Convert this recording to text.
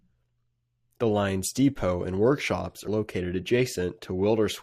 The line's depot and workshops are located adjacent to Wilderswil